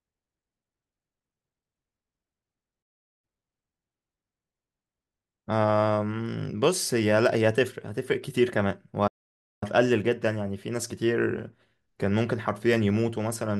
أم، بص هي لا هي هتفرق هتفرق كتير كمان وهتقلل جدا يعني في ناس كتير كان ممكن حرفيا يموتوا مثلا